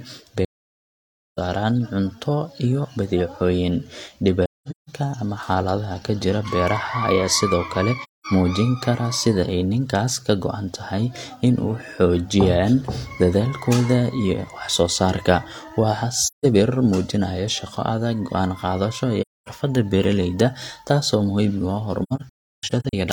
beero saaraan cunto iyo badeecooyin. Dhibaatooyinka ama xaaladaha ka jira beeraha ayaa sidoo kale muujin kara sida ay ninkaas ka go’an tahay in uu xoojiyaan dadaalkooda iyo wax-soo-saarka. Waa sawir muujinaya shaqo adag, go'aan qaadasho iyo xirfadda beeralayda, taasoo muhiim u ah horumarka bulshada iyo